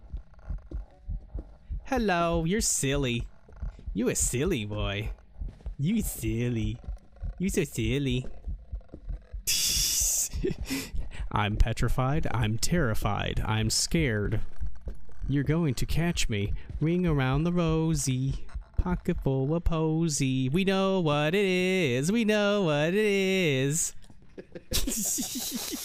Hello, you're silly. You a silly boy. You silly. You so silly. I'm petrified. I'm terrified. I'm scared. You're going to catch me. Ring around the rosy. Pocket full of posy. We know what it is. We know what it is.